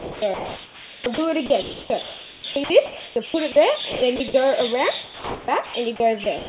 I'll do it again. So. See this? You put it there, and then you go around like that, and you go there.